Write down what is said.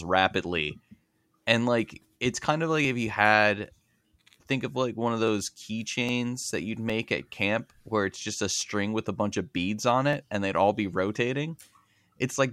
rapidly, and like it's kind of like if you had think of like one of those keychains that you'd make at camp where it's just a string with a bunch of beads on it and they'd all be rotating. It's like